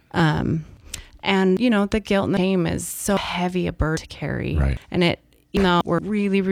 Um, and you know the guilt and the shame is so heavy a burden to carry. Right. And it, even though we're really,